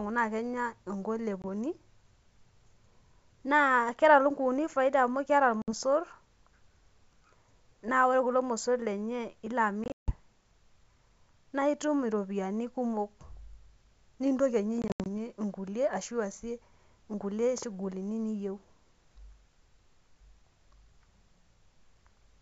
naa kenya nkoileponi ,naa keeta lukunkuni faida amu keeta iromosor naa ore kulo mosor lenye na ilo amir naa itum iropiyiani kumok nintoki ainyangunyie kulie ashu iasie nkulie shugulini niyieu.